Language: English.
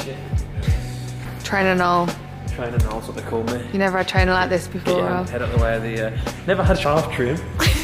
Shit. all. Train all is what they call me. You never had training like this before, yeah, Head up the way of the. Uh, never had training south trim.